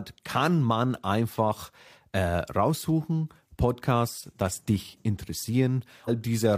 hat, kann man einfach äh, raussuchen, Podcasts, das dich interessieren innerhalb dieser